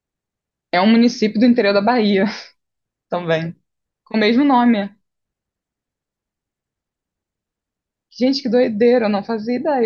É um município do interior da Bahia também. Com o mesmo nome. Gente, que doideira, eu não fazia ideia,